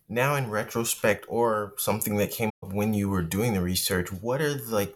now, in retrospect, or something that came up when you were doing the research, what are like